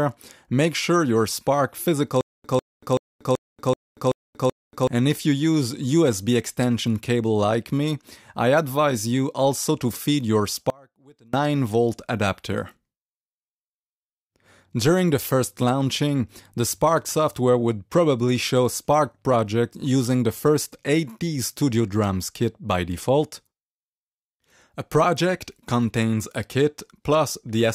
make sure your Spark physical and if you use USB extension cable like me, I advise you also to feed your Spark 9V adapter. During the first launching, the Spark software would probably show Spark project using the first 80s Studio Drums kit by default, a project contains a kit plus the